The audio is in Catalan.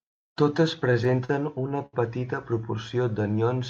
Totes presenten una petita proporció d'anions